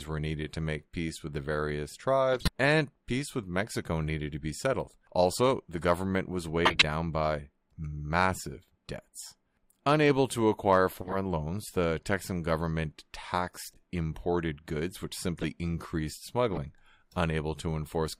were needed to make peace with the various tribes, and peace with Mexico needed to be settled. Also, the government was weighed down by massive debts. Unable to acquire foreign loans, the Texan government taxed imported goods, which simply increased smuggling. Unable to enforce